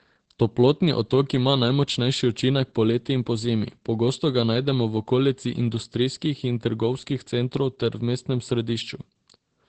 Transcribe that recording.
Toplotni otok ima najmočnejši učinek poleti in pozimi, pogosto ga najdemo v okolici industrijskih in trgovskih centrov ter v mestnem središču.